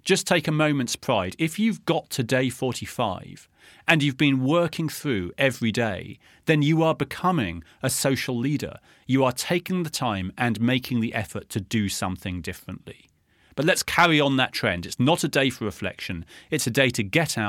just take a moment's pride. If you've got to day 45 and you've been working through every day, then you are becoming a social leader. You are taking the time and making the effort to do something differently. But let's carry on that trend. It's not a day for reflection, it's a day to get